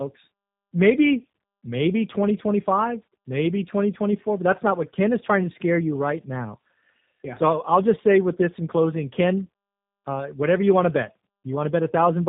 folks. Maybe, maybe 2025, maybe 2024, but that's not what Ken is trying to scare you right now. Yeah. So I'll just say with this in closing, Ken, uh, whatever you want to bet. You want to bet a thousand